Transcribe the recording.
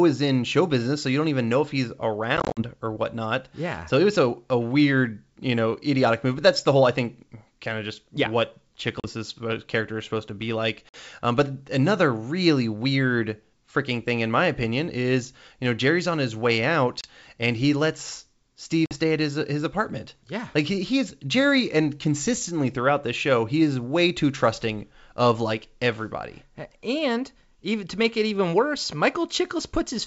is in show business, so you don't even know if he's around or whatnot. Yeah. So it was a, a weird, you know, idiotic move, but that's the whole I think kind of just Yeah. what Chiklis' character is supposed to be like. Um, but another really weird freaking thing, in my opinion, is you know Jerry's on his way out and he lets Steve stay at his his apartment. Yeah, like he, he is Jerry, and consistently throughout this show, he is way too trusting of like everybody. And even to make it even worse, Michael Chiklis puts his